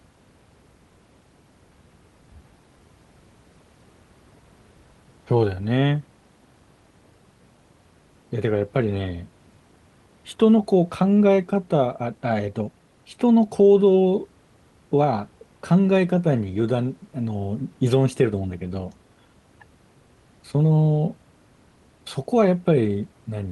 そうだよね。いや、てかやっぱりね、人のこう考え方、あ、あ、えっと、人の行動は考え方に油断、あの、依存してると思うんだけど、その、そこはやっぱり何、